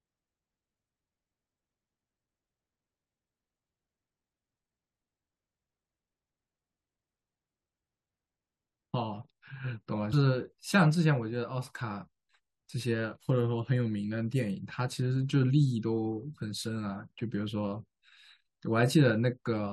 哦，懂了，是像之前我觉得奥斯卡这些或者说很有名的电影，它其实就利益都很深啊。就比如说，我还记得那个